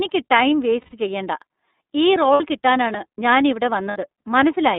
എനിക്ക് time waste ചെയ്യണ്ട! ഈ റോള്‍ കിട്ടാനാണ് ഞാനിവിടെ വന്നത്. മനസ്സിലായോ?